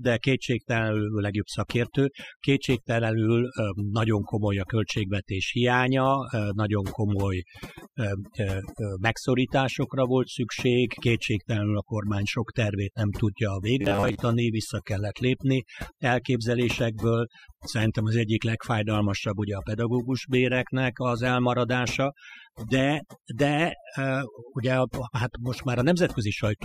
de kétségtelenül a legjobb szakértő, kétségtelenül nagyon komoly a költségvetés hiánya, nagyon komoly megszorításokra volt szükség, kétségtelenül a kormány sok tervét nem tudja végrehajtani, vissza kellett lépni elképzelésekből, Szerintem az egyik legfájdalmasabb ugye a pedagógus béreknek az elmaradása, de de ugye hát most már a nemzetközi sajtóba